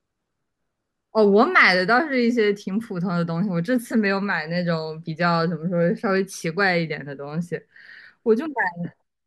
哦，我买的倒是一些挺普通的东西，我这次没有买那种比较怎么说稍微奇怪一点的东西，我就买，